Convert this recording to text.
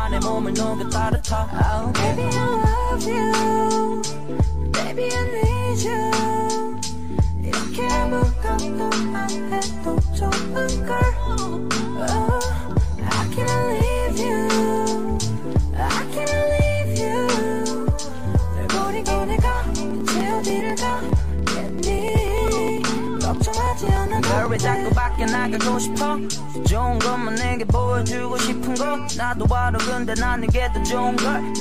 몸을 녹여 따뜻하 oh. Baby I love you Baby I need you 이렇게 아무것도 안해 왜 자꾸 밖에 나가고 싶어 좋은 것만 내게 보여주고 싶은 거 나도 바로 근데 난 이게 더 좋은 걸